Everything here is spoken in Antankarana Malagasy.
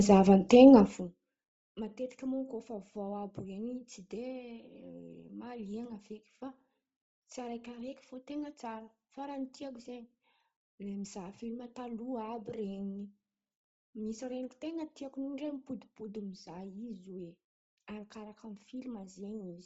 zahan-ten̈a fo. Matetiky mo koa fa vaovao àby iren̈y tsy de mahalian̈a feky fa tsiraikiaraiky fo ten̈a tsara. Fa raha ny ten̈a tiako zen̈y le mizaha filma taloha àby iren̈y. Misy ren̈iko ten̈a tiako ndray mipodipody mizaha izy oe arakaraka ny filma zen̈y